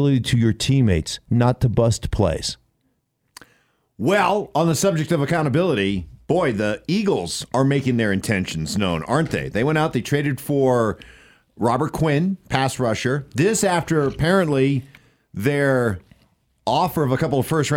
to your teammates, not to bust plays. Well, on the subject of accountability, boy, the Eagles are making their intentions known, aren't they? They went out, they traded for Robert Quinn, pass rusher. This after apparently their offer of a couple of first